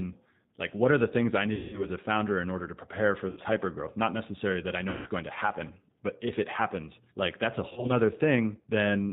like what are the things I need a founder in order to prepare for this hypergrowth. Not necessarily that I know it's going to happen, but if it happens, like that's a whole nother thing than